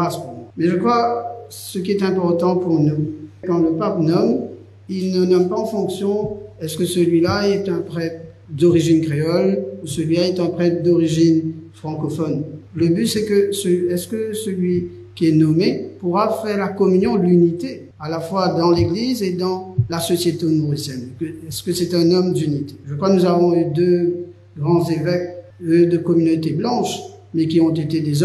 grâce pour moi. Mais je crois ce qui est important pour nous, quand le pape nomme, il ne nomme pas en fonction est-ce que celui-là est un prêtre d'origine créole ou celui-là est un prêtre d'origine francophone. Le but, c'est que est-ce que celui qui est nommé pourra faire la communion, l'unité, à la fois dans l'Église et dans la société mauricienne. Est-ce que c'est un homme d'unité Je crois que nous avons eu deux grands évêques de communauté blanche mais qui ont été des